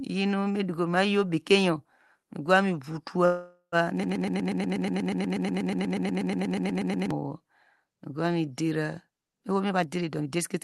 iyin madukom ayo bekein yor migowa mivotowa nu wowo migwa midera, oho mi va deredo.